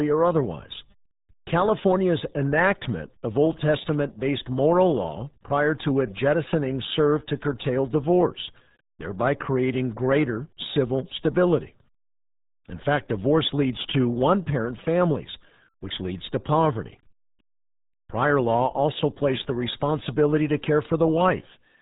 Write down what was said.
or otherwise. California's enactment of Old Testament based moral law prior to it jettisoning served to curtail divorce, thereby creating greater civil stability. In fact, divorce leads to one parent families, which leads to poverty. Prior law also placed the responsibility to care for the wife